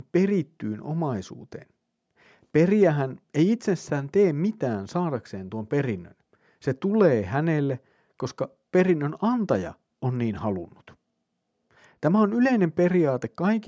nyt perittyyn omaisuuteen. Perijähän ei itsessään tee mitään saadakseen tuon perinnön. Se tulee hänelle, koska perinnön antaja on niin halunnut. Tämä on yleinen periaate kaikille